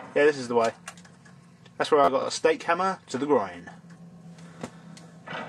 this is the way. That's where I got a steak hammer to the groin.